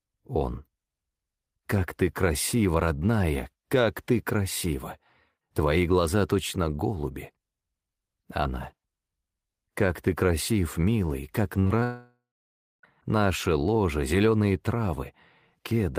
Он. «Как ты красива, родная, как ты красива! Твои глаза точно голуби!» Она. «Как ты красив, милый, как нравишься Наши ложа, зеленые травы, кедры,